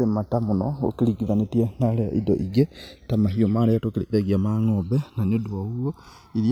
rĩmata mũno ũkĩringithanĩtie na rĩa indo ingĩ ta mahiũ marĩa tũkĩrĩithagia ma ngombe. Na nĩ ũndũ woguo, iriia